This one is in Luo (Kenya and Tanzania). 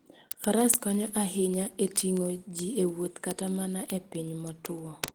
Faras konyo ahinya e ting'o ji e wuoth kata mana e piny motwo.